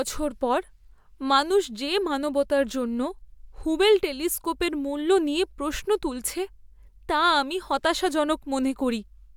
বছর পর, মানুষ যে মানবতার জন্য হুবেল টেলিস্কোপের মূল্য নিয়ে প্রশ্ন তুলছে, তা আমি হতাশাজনক মনে করি।